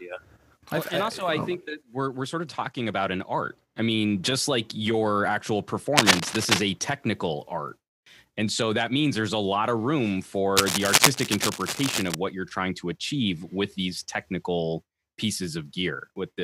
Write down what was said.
Well, and also, I oh. think that we're we're sort of talking about an art. I mean, just like your actual performance, this is a technical art, and so that means there's a lot of room for the artistic interpretation of what you're trying to achieve with these technical pieces of gear, with